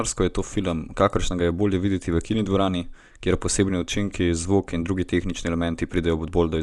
Žanrsko je to film, kakršnega je bolje videti v kinodvorani, kjer posebni učinki, zvok in drugi tehnični elementi pridejo bolj do